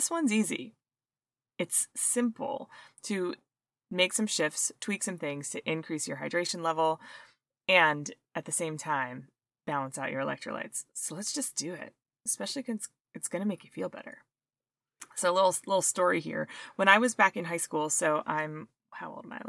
one's easy. It's simple to make some shifts, tweak some things to increase your hydration level, and at the same time, balance out your electrolytes. So let's just do it, especially because it's going to make you feel better. So a little little story here. When I was back in high school, so I'm how old am I?